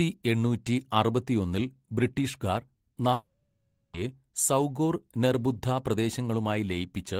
എണ്ണൂറ്റി അറുപത്തിയൊന്നിൽ ബ്രിട്ടീഷുകാർ സൗഗോർ നെർബുദ്ദ പ്രദേശങ്ങളുമായി ലയിപ്പിച്ച്